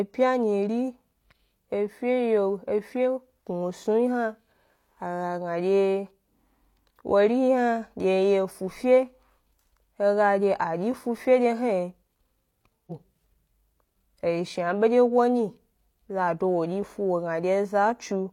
epya nyiri efe yio efe knusnuyi hna, a ga gna dye wori hna dye yi efu 'fe, he ga dye a dyifu fedye hna yi, e yi shna bedyegoyi nyi, zado wo dyifu wo gna dye eza tsu,